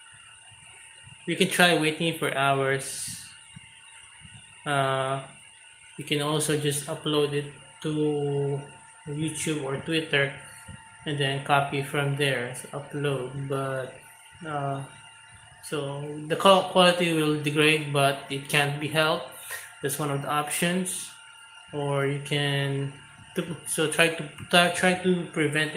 We can try waiting for hours. Uh, you can also just upload it to YouTube or Twitter and then copy from there so upload but uh, so the quality will degrade but it can't be helped that's one of the options or you can so try to try to prevent